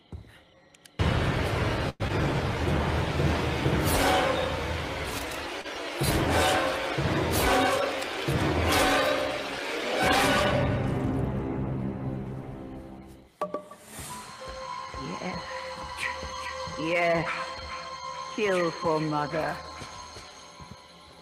Kill for Mother.